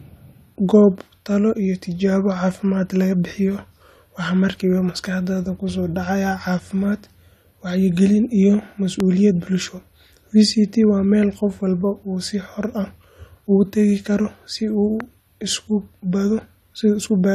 goob talo iyo tijaabo caafimaad laga bixiyo, waxaa markiiba maskaxdaada kusoo dhacaya caafimaad, wacyigelin iyo mas’uuliyad bulsho. VCT waa meel qof walba uu si xor ah ugu tagi karo si uu isu